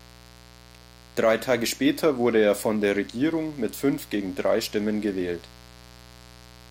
Drei Tage später wurde er von der Regierung mit fünf gegen drei Stimmen gewählt.